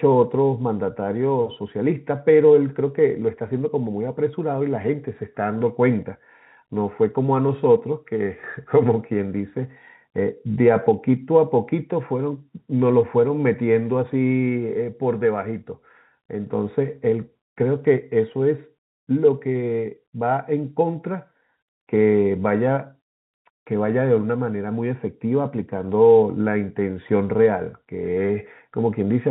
otros mandatarios socialistas, pero él creo que lo está haciendo como muy apresurado y la gente se está dando cuenta. No fue como a nosotros, que como quien dice, eh, de a poquito a poquito fueron, nos lo fueron metiendo así eh, por debajito. Entonces, él creo que eso es lo que va en contra que vaya que vaya de una manera muy efectiva aplicando la intención real, que es, como quien dice,